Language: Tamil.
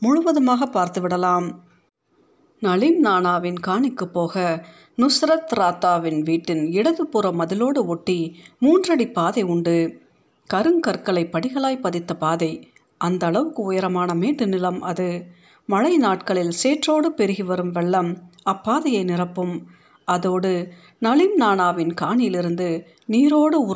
முழுவதுமாக பார்த்து விடலாம் நளின் நானாவின் காணிக்கு போக நுஸ்ரத் ராத்தாவின் வீட்டின் இடதுபுற மதிலோடு ஒட்டி மூன்றடி பாதை உண்டு கருங்கற்களை படிகளாய் பதித்த பாதை அந்த அளவுக்கு உயரமான மேட்டு நிலம் அது மழை நாட்களில் சேற்றோடு பெருகி வரும் வெள்ளம் அப்பாதையை நிரப்பும் அதோடு நளிம் நானாவின் காணியிலிருந்து நீரோடு